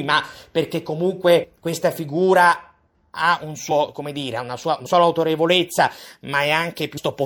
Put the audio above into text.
ma perché comunque questa figura ha un suo, come dire, una sua non solo autorevolezza, ma è anche piuttosto